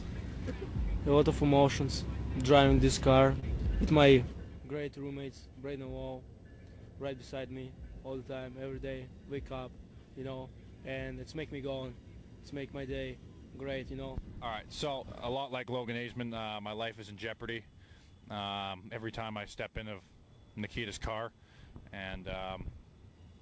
a lot of emotions driving this car with my great roommates, Brayden Low, right beside me all the time, every day. Wake up, you know, and it's make me go on. It's make my day great, you know. All right, so a lot like Logan Aasman, uh, my life is in jeopardy um, every time I step in of Nikita's car, and um,